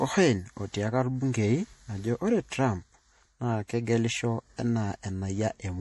Cohen otiaka Bungeii ajo ore Trump naa kegelisho anaa enayia